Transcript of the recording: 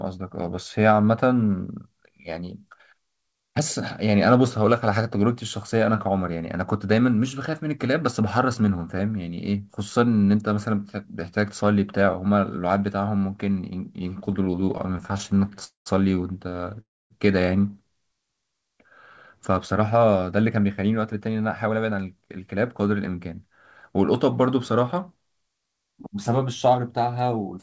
قصدك أه بس هي عامة يعني حاسس يعني أنا بص هقول لك على حاجة تجربتي الشخصية أنا كعمر يعني أنا كنت دايما مش بخاف من الكلاب بس بحرص منهم فاهم يعني إيه خصوصا إن أنت مثلا بتح- بتحتاج تصلي بتاع هما اللعاب بتاعهم ممكن ين- ينقضوا الوضوء أو ما ينفعش إنك تصلي وأنت كده يعني فبصراحة ده اللي كان بيخليني وقت للتاني إن أنا أحاول أبعد عن ال- الكلاب قدر الإمكان والقطط برضو بصراحة بسبب الشعر بتاعها والفرو